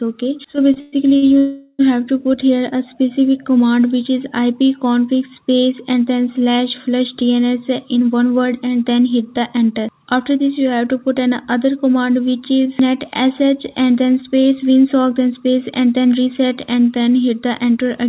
ok so basically you have to put here a specific command which is ipconfig space and then slash flush dns in one word and then hit the enter after this you have to put another command which is net sh and then space winsock then space and then reset and then hit the enter